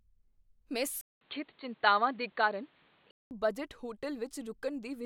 ਮੈਂ ਸੁਰੱਖਿਅਤ ਚਿੰਤਾਵਾਂ ਦੇ ਕਾਰਨ ਇੱਕ ਬਜਟ ਹੋਟਲ ਵਿੱਚ ਰੁਕਣ ਦੇ